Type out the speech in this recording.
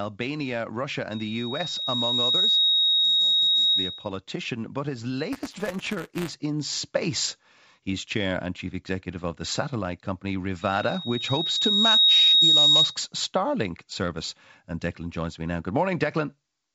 Albania, Russia, and the US, among others. He was also briefly a politician, but his latest venture is in space. He's chair and chief executive of the satellite company Rivada, which hopes to match Elon Musk's Starlink service. And Declan joins me now. Good morning, Declan.